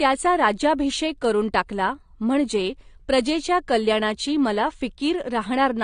त्याचा राज्याभिषेक करून टाकला म्हणजे प्रजेच्या कल्याणाची मला फिकीर राहणार